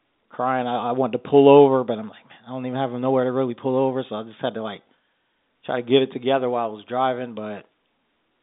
crying. I, I wanted to pull over, but I'm like, man, I don't even have nowhere to really pull over. So I just had to like try to get it together while I was driving. But